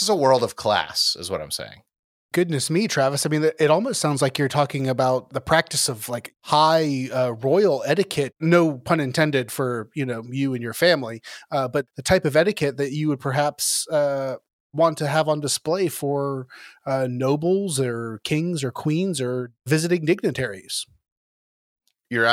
is a world of class, is what I'm saying. Goodness me, Travis. I mean, it almost sounds like you're talking about the practice of like high uh, royal etiquette, no pun intended for, you know, you and your family, uh, but the type of etiquette that you would perhaps uh, want to have on display for uh, nobles or kings or queens or visiting dignitaries you're